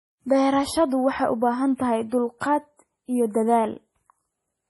Beerashadu waxay u baahan tahay dulqaad iyo dadaal.